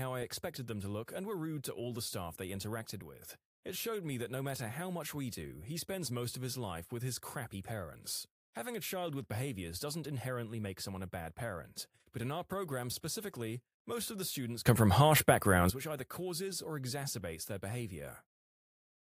how I expected them to look and were rude to all the staff they interacted with. It showed me that no matter how much we do, he spends most of his life with his crappy parents. Having a child with behaviors doesn't inherently make someone a bad parent, but in our program specifically, most of the students come from harsh backgrounds which either causes or exacerbates their behavior.